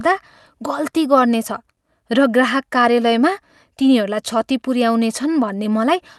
गर्दा गल्ती गर्नेछ र ग्राहक कार्यालयमा तिनीहरूलाई क्षति पुऱ्याउनेछन् भन्ने मलाई